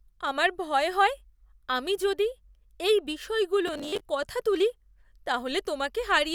আমার ভয় হয় আমি যদি এই বিষয়গুলো নিয়ে কথা তুলি তাহলে তোমাকে হারিয়ে